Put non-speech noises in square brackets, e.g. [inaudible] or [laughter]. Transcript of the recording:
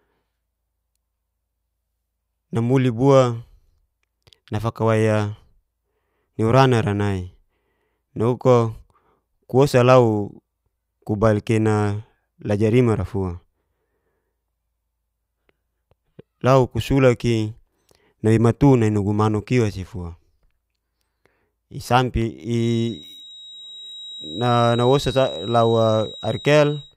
namuli bua nafakawai [hesitation] ni uranara nai. Nakuko ku wosa lau kubail kena lajarimara fua lau ku sulak'i nawei matu nai nugu manuk iwa'si fua. [hesitation] nawosa lau airkel